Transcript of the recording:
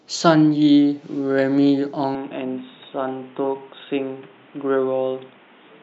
Sun Yee Remy Ong and Santokh Singh Grewal